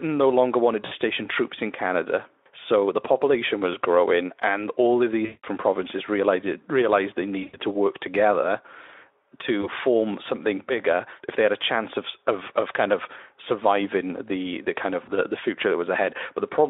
no longer wanted station troops in Canada so the population was growing, and all of these different provinces realized realized they needed to work together to form something bigger if they had a chance of of, of kind of surviving the, the kind of the, the future that was ahead. But the problem